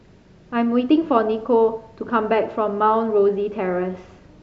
I'm waiting for Nichol to come back from Mount Rosie Terrace